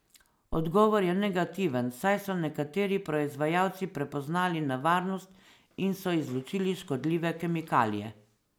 Odgovor je negativen, saj so nekateri proizvajalci prepoznali nevarnost in so izločili škodljive kemikalije.